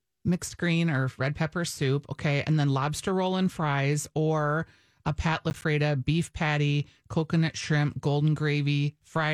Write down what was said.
Mixed green or red pepper soup. Okay. And then lobster roll and fries or a Pat LaFrieda, beef patty, coconut shrimp, golden gravy, fried